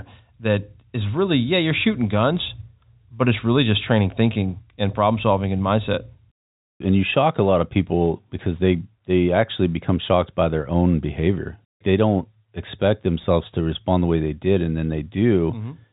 that is really, yeah, you're shooting guns, but it's really just training thinking and problem solving and mindset. And you shock a lot of people because they they actually become shocked by their own behavior. They don't expect themselves to respond the way they did and then they do mm-hmm.